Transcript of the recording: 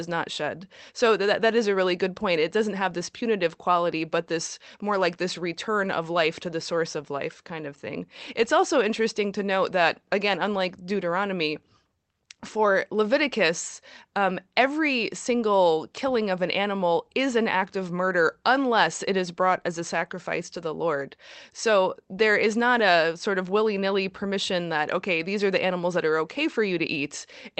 is not shed. So that that is a really good point. It doesn't have this punitive quality, but this more like this return of life to the source of life kind of thing. It's also interesting to note that again, unlike Deuteronomy, for Leviticus, um, every single killing of an animal is an act of murder unless it is brought as a sacrifice to the Lord. So there is not a sort of willy nilly permission that, okay, these are the animals that are okay for you to eat,